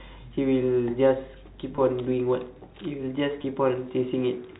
he will just keep on doing work he will just keep on chasing it